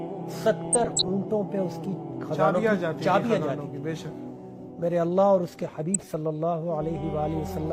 सत्तर ऊंटों पे उसकी चाबियां जाती, चाबिया जाती बेशक मेरे अल्लाह और उसके हबीब सल्लल्लाहु अलैहि वसल्लम